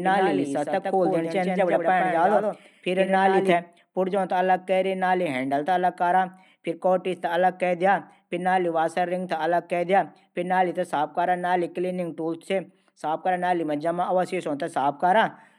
नाली हिस्सा थै खोल द्या जनकै कि पाणी भैर जा साक। कॉटेज थै अलग कारा। वासर रिंग अलग कैरा फिर नाली थै साफ कारा।